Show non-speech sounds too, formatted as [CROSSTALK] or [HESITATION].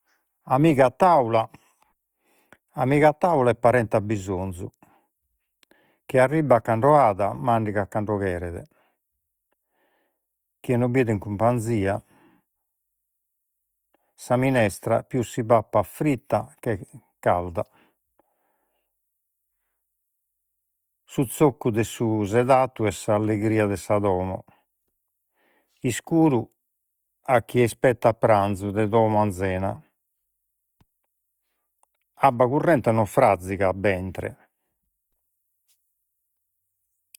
amigu a taula, amigu a taula e parente a bisonzu, chie arribbat cando hat, mandigat cando cheret. Chie non [HESITATION] in cumpanzia, sa minestra, pius si pappat fritta [HESITATION] calda, su zoccu de su sedattu est s'allegria de sa domo. Iscuru a chie ispettat pranzu de domo anzena. Abba currente non frazigat bentre,